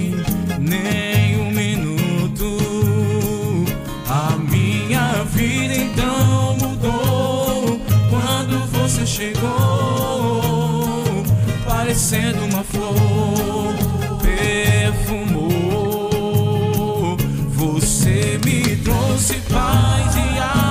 nem um minuto. A minha vida então mudou quando você chegou, parecendo uma flor, perfumou. Você me trouxe paz e